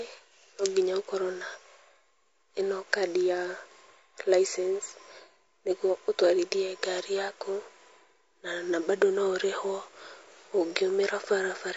no nginya ũkorwo na ĩno kadi ya license nĩguo ũtwarithie ngari yaku, na bandũ no ũrĩhwo ũngĩumĩra barabara-inĩ